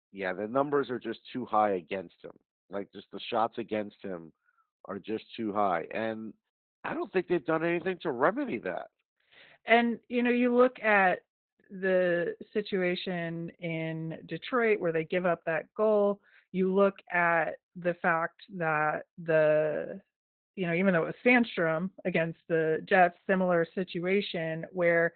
yeah, the numbers are just too high against him. Like just the shots against him are just too high. And I don't think they've done anything to remedy that. And you know, you look at the situation in Detroit where they give up that goal, you look at the fact that the you know, even though it was Sandstrom against the Jets, similar situation where,